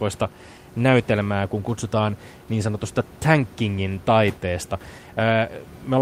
erikoista näytelmää, kun kutsutaan niin sanotusta tankingin taiteesta. Öö, me